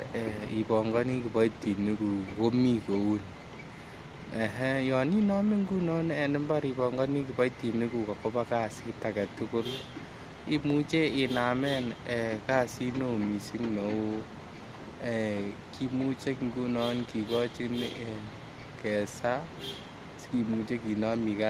ipongonii kipoitinik nguk komii kouu nii, yon inome ngunon en imbar ipongonii kipoitinik nguk kot kobaa kazit agetugul imuche inamen kazit me ii missing neuu we, kimuchw ngunon kigochin kesaa kimuche kinomi